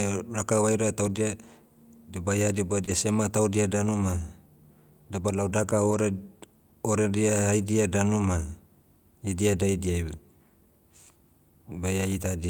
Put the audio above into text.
eme raka vaira taudia, idia baia dibadia sema taudia danu ma, dabalao daka ore- oredia haidia danu ma idia daidiai, baia itadiam,